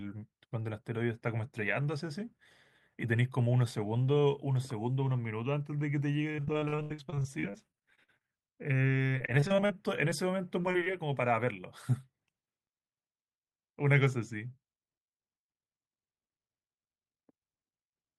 el cuando el asteroide está como estrellándose así. y tenéis como unos segundos, unos segundos, unos minutos antes de que te llegue toda la onda expansiva. Eh, en ese momento, en ese momento moriría como para verlo. Una cosa así.